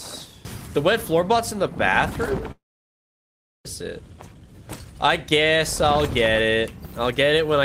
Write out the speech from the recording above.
The wet floor bot's in the bathroom? notice it. I guess I'll get it. I'll get it when I